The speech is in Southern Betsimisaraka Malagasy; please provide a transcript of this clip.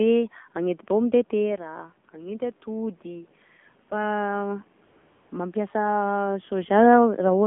oe hanendy pomme de terre a, hanendy atody, fa mampiasa sôza zaho ra